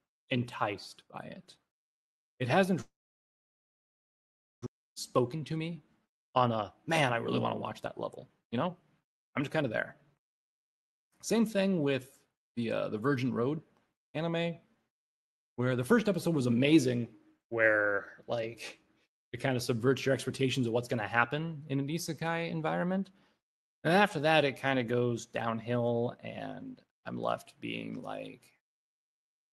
enticed by it. It hasn't spoken to me on a man, I really want to mm. watch that level. You know, I'm just kind of there. Same thing with the uh, the Virgin Road anime, where the first episode was amazing, where like it kind of subverts your expectations of what's going to happen in an isekai environment. And after that, it kind of goes downhill, and I'm left being like,